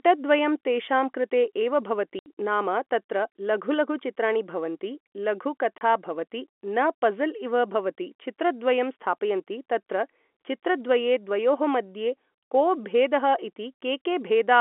पुटद्वयं तेषां कृते एव भवति नाम तत्र लघु लघु चित्रणि भवन्ति लघु कथा भवति न पज़ल् इव भवति चित्रद्वयं स्थापयन्ति तत्र चित्रद्वये द्वयोः मद्ये को भेदः इति के के भेदाः